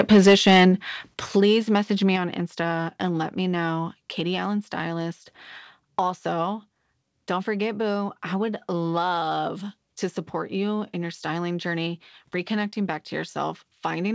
position. Please message me on Insta and let me know. Katie Allen Stylist. Also, don't forget, Boo, I would love to support you in your styling journey, reconnecting back to yourself, finding